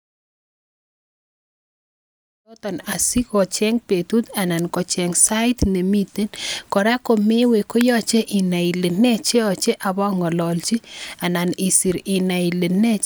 mogoriondengung akobo tukuchoton asikocheng betut anan kocheng sait ne miten, kora komewe koyoche inai ile nee che yoche abo ngololchi anan isir inai ile, nee